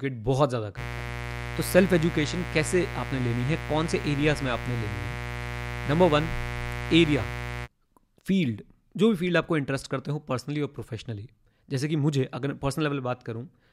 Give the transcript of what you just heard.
बहुत ज़्यादा करता है तो सेल्फ एजुकेशन कैसे आपने लेनी है कौन से एरियाज़ में आपने लेनी है नंबर वन एरिया फील्ड जो भी फील्ड आपको इंटरेस्ट करते हो पर्सनली और प्रोफेशनली जैसे कि मुझे अगर पर्सनल लेवल बात करूँ